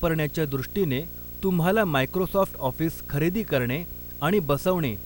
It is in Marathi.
वापरण्याच्या दृष्टीने तुम्हाला मायक्रोसॉफ्ट ऑफिस खरेदी करणे आणि बसवणे